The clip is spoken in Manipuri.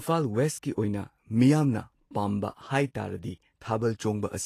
ꯏꯝꯐꯥꯜ ꯋꯦꯁꯀꯤ ꯑꯣꯏꯅ ꯃꯤꯌꯥꯝꯅ ꯄꯥꯝꯕ ꯍꯥꯏ ꯇꯥꯔꯗꯤ ꯊꯥꯕꯜ ꯆꯣꯡꯕ